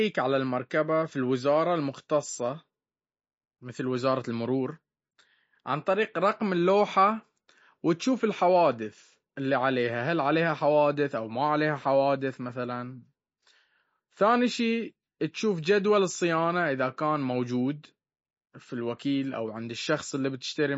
على المركبة في الوزارة المختصة عن طريق رقم اللوحة وتشوف الحوادث, ثاني شي تشوف جدول الصيانة اذا كان موجود,